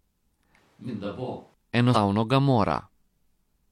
da bo, enostavno ga mora.